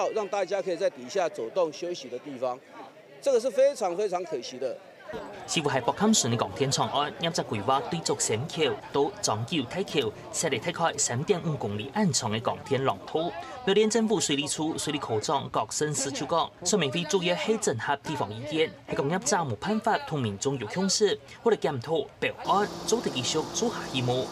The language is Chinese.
让大家可以在底下走动休息的地方，这个是非常非常可惜的。似乎系博堪順嘅港天长安，啱则规划对足省桥到藏桥梯桥，设立梯開三点五公里安长嘅港天路图。苗縣政府水利处水利科长郭生師就講：，说明非專業，系整合地方意见，系講一暂无办法通民众有險识，或者检讨、备案、做第一手做下一幕。